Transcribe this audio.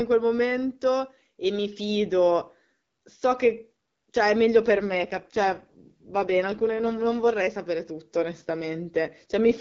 in quel momento e mi fido, so che, cioè, è meglio per me, cap- cioè, va bene, alcune non, non vorrei sapere tutto, onestamente. Cioè, mi